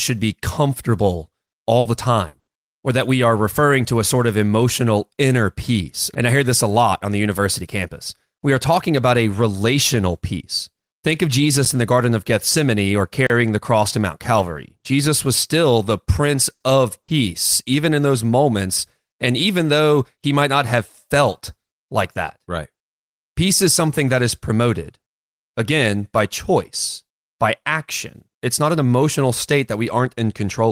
should be comfortable all the time or that we are referring to a sort of emotional inner peace. And I hear this a lot on the university campus. We are talking about a relational peace. Think of Jesus in the Garden of Gethsemane or carrying the cross to Mount Calvary. Jesus was still the Prince of Peace, even in those moments, and even though he might not have felt like that. Right. Peace is something that is promoted, again, by choice, by action, it's not an emotional state that we aren't in control